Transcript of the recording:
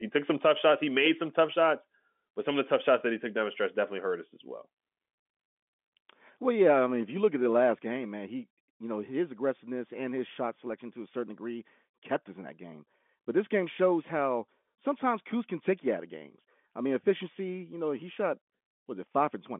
He took some tough shots. He made some tough shots, but some of the tough shots that he took down the stretch definitely hurt us as well. Well, yeah, I mean, if you look at the last game, man, he you know, his aggressiveness and his shot selection to a certain degree kept us in that game. But this game shows how sometimes Kuz can take you out of games. I mean, efficiency, you know, he shot, was it five for 20?